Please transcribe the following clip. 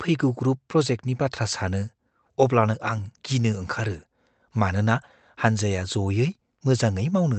फैगौ ग्रुप प्रजेक्टनि बाथ्रा सानो अब्लानो आं गिनो ओंखारो मानोना हान्जाया ज'यै मोजाङै मावनो